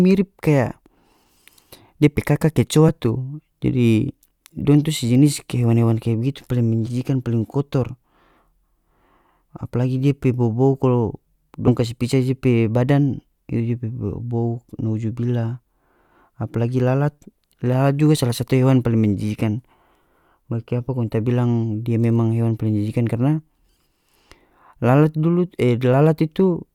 mirip kaya depe kaka kecoa tu jadi dong tu sejenis kaya hewan-hewan kaya begitu paling menjijikan paling kotor apalagi dia pe bobou kalau dong kase pica depe badan itu dia pe bobou nauzubillah apalagi lalat lalat juga sala satu hewan yang paling menjijikan bakiapa kong ta bilang dia memang hewan paling menjijikan karna lalat dulu e lalat itu